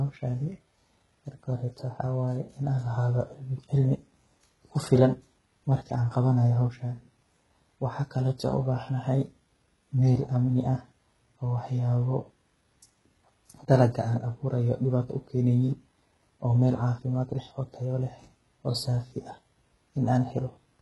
howshan marka hore waxa waye inan lahada cimli igufilan marka an qawanayo howshan. Waxa kale oo ubahanahay meel amni aah waxyabo dalaga an gurayo an diwato ukeneynin oo meel camifad leeh oo tayo leeh oo safi aah in an helo.